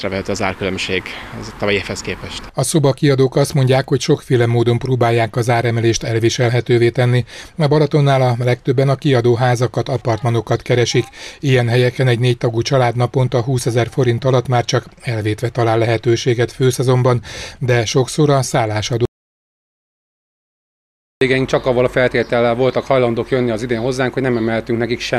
észrevehető az árkülönbség az tavalyi évhez képest. A szobakiadók azt mondják, hogy sokféle módon próbálják az áremelést elviselhetővé tenni. A Balatonnál a legtöbben a kiadóházakat, apartmanokat keresik. Ilyen helyeken egy négy tagú család naponta 20 ezer forint alatt már csak elvétve talál lehetőséget főszezonban, de sokszor a szállásadóknak vendégeink csak avval a feltétellel voltak hajlandók jönni az idén hozzánk, hogy nem emeltünk nekik